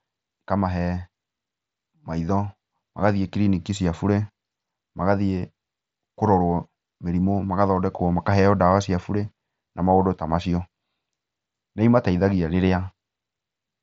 ikamahe maitho, magathiĩ kiriniki cia bure, magathiĩ kũrorwo mĩrimũ, magathondekwo, makaheo ndawa cia bure na maũndũ ta macio. Nĩimateithagia rĩrĩa